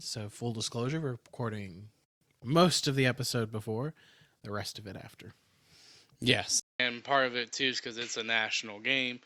So, full disclosure, we're recording most of the episode before, the rest of it after. Yes, and part of it too is because it's a national game,